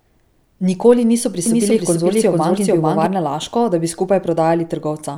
Nikoli niso pristopili h konzorciju bank in Pivovarne Laško, da bi skupaj prodajali trgovca.